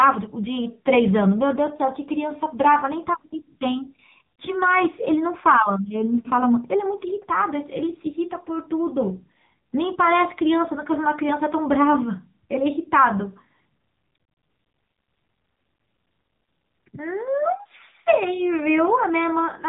bravo, o de três anos. Meu Deus do céu, que criança brava, nem tá muito bem. Demais, ele não fala, né? Ele não fala muito. Ele é muito irritado, ele se irrita por tudo. Nem parece criança, nunca vi uma criança tão brava. Ele é irritado. Não sei, viu? A minha irmã, na